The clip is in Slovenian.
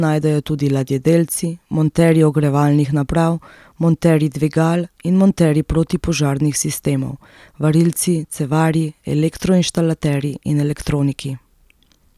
najdejo tudi ladjedelci, monterji ogrevalnih naprav, monterji dvigal in monterji protipožarnih sistemov, varilci, cevarji, elektroinštalaterji in elektroniki.